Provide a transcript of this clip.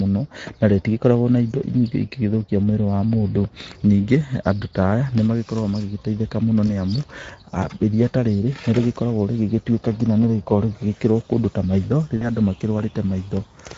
mũno, na rĩtigĩkoragwo na indo nyingĩ ingĩgĩthũkia mwĩrĩ wa mũndũ. Ningĩ, andũ ta aya, nĩ magĩkoragwo magĩgĩteithĩka mũno nĩamu, iriia ta rĩrĩ, nĩ rĩgĩkoragwo rĩgĩgĩtuĩka nginya nĩ rĩkoragwo rĩgĩkĩrwo kũndũ ta maitho rĩrĩa andũ makĩrũarĩte maitho.